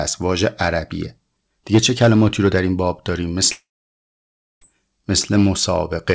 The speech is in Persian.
است واژه عربیه دیگه چه کلماتی رو در این باب داریم مثل مثل مسابقه